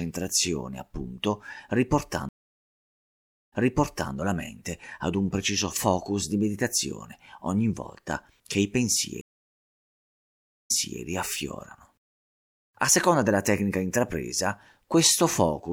concentrazione, appunto, riportando la mente ad un preciso focus di meditazione ogni volta che i pensieri affiorano. A seconda della tecnica intrapresa, questo focus